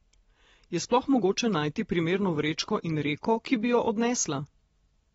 Je sploh mogoče najti primerno vrečko in reko, ki bi jo odnesla?